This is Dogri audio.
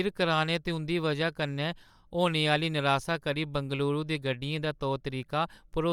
कराने ते उं‘दी व‘जा कन्नै होने आह्‌ली नरासा करी बंगलूरू दी गड्डियें दा तौर-तरीका